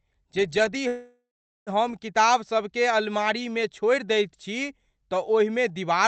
जे यदि हम किताबसभकेँ अलमारीमे छोड़ि दैत छी तँ ओहि मे दिवार